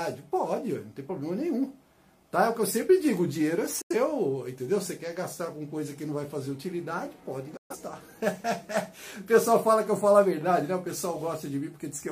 rádio. Pode, não tem problema nenhum. Tá? É o que eu sempre digo, o dinheiro é seu, entendeu? Você quer gastar com coisa que não vai fazer utilidade, pode gastar. o pessoal fala que eu falo a verdade, né? O pessoal gosta de mim porque diz que